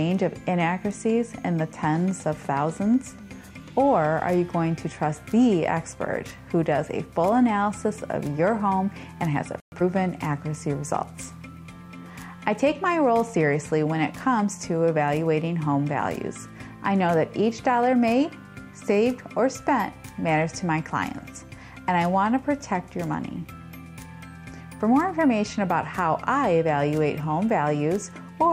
of inaccuracies in the tens of thousands? Or are you going to trust the expert who does a full analysis of your home and has a proven accuracy results? I take my role seriously when it comes to evaluating home values. I know that each dollar made, saved, or spent matters to my clients, and I want to protect your money. For more information about how I evaluate home values or